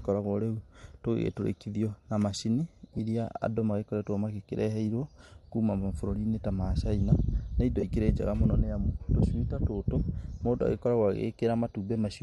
tũgĩkoragwo rĩu tũgĩgĩtũrĩkithio na macini iria andũ magĩkoretwo mareheirwo kuma ta mabũrũri-inĩ ta ma Caina, nĩ indo ikĩrĩ njega, nĩ amu tũcui ta tũtũ mũndũ agĩkoragwo agĩgĩkĩra matumbĩ